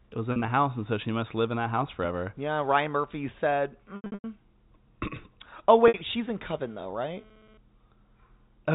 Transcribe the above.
it was in the house, and so she must live in that house forever. Yeah, Ryan Murphy said. Mm. oh wait, she's in Coven though, right? Oh